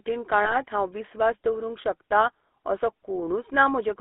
कठीण काळांत हांव विस्वास दवरूंक शकतां असो कोणूच ना म्हजेकडेन.